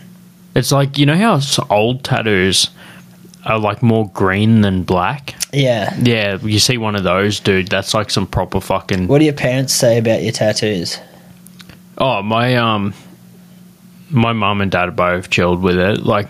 it's like you know how old tattoos are like more green than black. Yeah. Yeah, you see one of those, dude. That's like some proper fucking. What do your parents say about your tattoos? Oh, my um, my mum and dad both chilled with it. Like